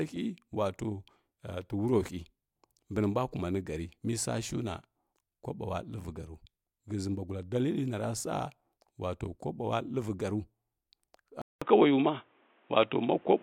nʒahə wato tiurraohə mbinimbua kumai gəari mesaashuna kobo ləvi gəaru ghəzi mbuagʊa dalilinarasa wato kobowa ləvi səaru hə ɓa kawaiu ma wato ma